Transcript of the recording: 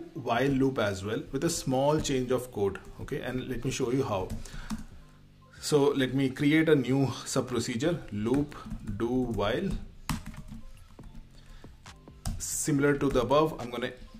while loop as well with a small change of code. Okay, and let me show you how. So let me create a new sub procedure loop do while similar to the above I'm gonna